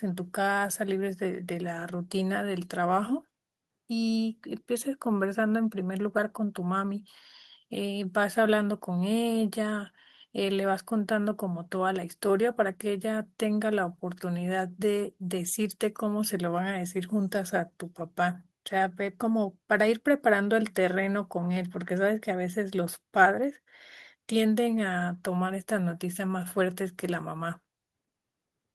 en tu casa, libres de, de la rutina del trabajo y empieces conversando en primer lugar con tu mami. eh, vas hablando con ella, eh, le vas contando como toda la historia para que ella tenga la oportunidad de decirte cómo se lo van a decir juntas a tu papá. O sea, ve como para ir preparando el terreno con él, porque sabes que a veces los padres tienden a tomar estas noticias más fuertes que la mamá.